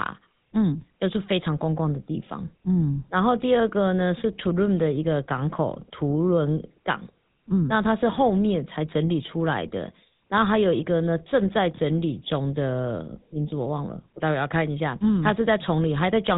茶，嗯，都是非常观光的地方，嗯。然后第二个呢是图伦的一个港口，图伦港，嗯。那它是后面才整理出来的。然后还有一个呢，正在整理中的名字我忘了，我待会要看一下。嗯，它是在丛林，还在